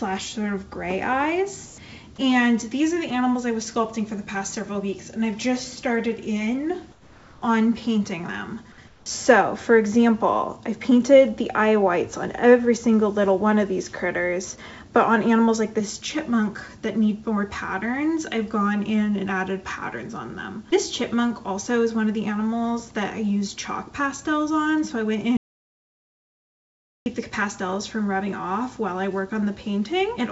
slash sort of gray eyes. And these are the animals I was sculpting for the past several weeks, and I've just started in on painting them. So, for example, I've painted the eye whites on every single little one of these critters. But on animals like this chipmunk that need more patterns, I've gone in and added patterns on them. This chipmunk also is one of the animals that I used chalk pastels on. So I went in keep the pastels from rubbing off while I work on the painting. And